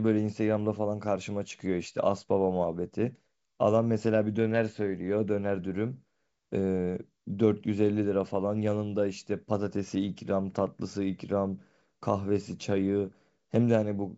böyle Instagram'da falan karşıma çıkıyor işte Asbaba muhabbeti. Adam mesela bir döner söylüyor. Döner dürüm. E, 450 lira falan. Yanında işte patatesi ikram, tatlısı ikram, kahvesi, çayı. Hem de hani bu